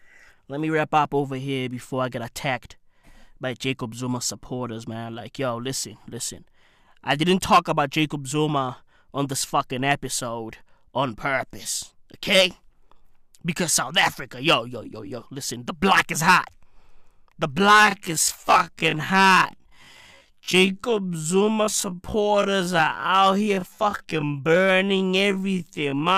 let me wrap up over here before I get attacked by Jacob Zuma supporters, man. Like, yo, listen, listen. I didn't talk about Jacob Zuma on this fucking episode on purpose, okay? Because South Africa, yo, yo, yo, yo, listen, the block is hot. The block is fucking hot. Jacob Zuma supporters are out here fucking burning everything.